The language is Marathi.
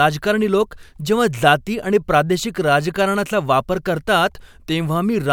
राजकारणी लोक जेव्हा जाती आणि प्रादेशिक राजकारणाचा वापर करतात तेव्हा मी